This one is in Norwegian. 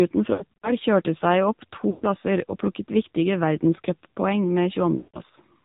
Unggutten fra Oppdal kjørte seg opp to plasser og plukket viktige verdenscuppoeng med 22. plass.